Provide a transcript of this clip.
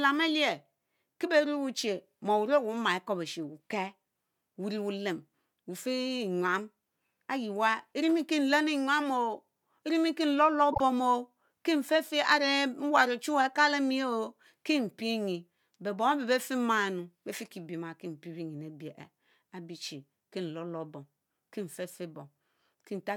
celam Ɛleh kie beh rueweh chi meh weh rueh weh oma Ɛkubishi, weh orie wullem ofeh enyam Eyiewa erieh mi ki nlenu enyam oh, eriemi ki lorlor bom oh keh mfefe arẽ nwarr ochuweh akalemi oh ki pinyi but bom ebe beh fie ma enu beh fieki beimma ki pie benyin abieh abie chi ki lorlor bom, kie fefeh bom kie tap